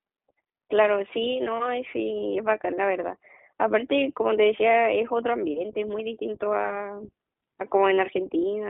Claro, sí, no, y sí, es bacán, la verdad. Aparte, como te decía, es otro ambiente, es muy distinto a, a como en Argentina,